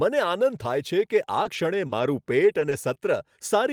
મને આનંદ થાય છે કે આ ક્ષણે મારું પેટ અને સત્ર સારી